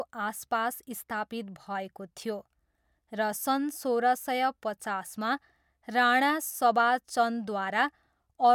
आसपास स्थापित भएको थियो र सन् सोह्र सय पचासमा राणा सभा चन्दद्वारा